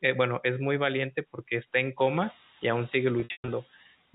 eh, bueno, es muy valiente porque está en coma y aún sigue luchando.